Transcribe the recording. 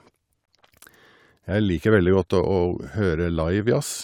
Jeg liker veldig godt å å høre live jazz.